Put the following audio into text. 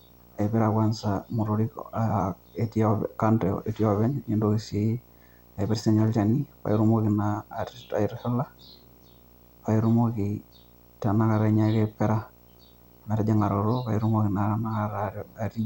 aipirra kwanza nena motorik etii kando, nindoki sii aipir sii ninye olchani nindok nitumoki naa aitushula, paa itumoki tanakata ainyiaki aipirra, paa itumoki naa tanakata atija